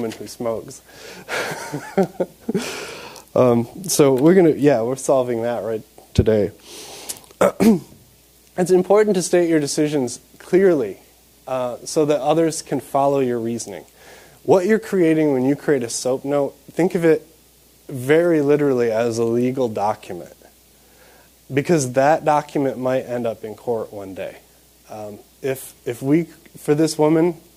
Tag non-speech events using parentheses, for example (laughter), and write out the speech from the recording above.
who smokes. (laughs) um, so we're going to, yeah, we're solving that right today. (clears throat) it's important to state your decisions clearly uh, so that others can follow your reasoning. What you're creating when you create a SOAP note, think of it very literally as a legal document because that document might end up in court one day. Um, if, if we, for this woman,